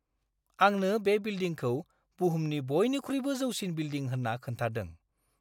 आंनो बे बिल्डिंखौ बुहुमनि बयनिख्रुइबो जौसिन बिल्दिं होन्ना खोन्थादों।